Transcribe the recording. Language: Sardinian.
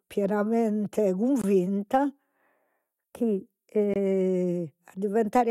pienamente cunvinta chi a diventare